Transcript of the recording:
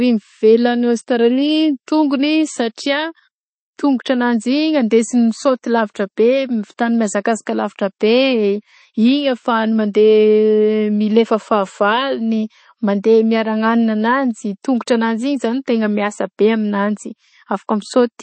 mivelona any Aostralia ny tongony satria tongotra ananjy igny andesigny misôty lavitra be m- avitagny mihazakazaka lavitra be; igny ahafahagny mandeha milefa fahavalony mandeha miaragna hanina agnanjy; tongotra agnanjy igny zany tena miasa be aminanjy afaka misôty